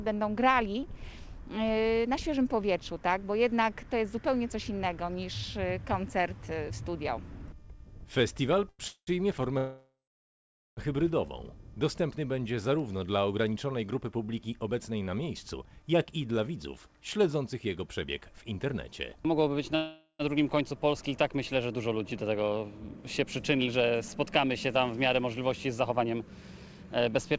będą grali Yy, na świeżym powietrzu, tak? bo jednak to jest zupełnie coś innego niż y, koncert y, w studio. Festiwal przyjmie formę hybrydową. Dostępny będzie zarówno dla ograniczonej grupy publiki obecnej na miejscu, jak i dla widzów śledzących jego przebieg w internecie. Mogłoby być na drugim końcu Polski i tak myślę, że dużo ludzi do tego się przyczyni, że spotkamy się tam w miarę możliwości z zachowaniem E,